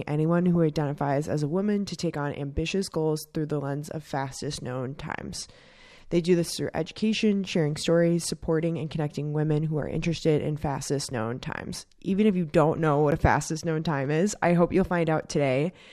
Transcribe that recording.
anyone who identifies as a woman to take on ambitious goals through the lens of fastest known times. They do this through education, sharing stories, supporting and connecting women who are interested in fastest known times. Even if you don't know what a fastest known time is, I hope you'll find out today